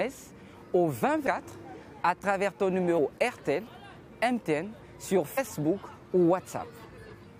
SMS au 2024 à travers ton numéro RTL MTN sur Facebook ou WhatsApp.